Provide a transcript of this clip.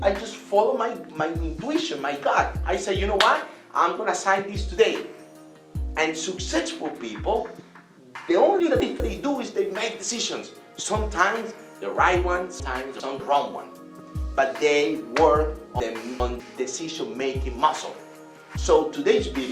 I just follow my, my intuition, my gut. I say, you know what? I'm gonna sign this today. And successful people, the only thing that they do is they make decisions. Sometimes the right one, sometimes the wrong one but they work on the decision-making muscle. So today's video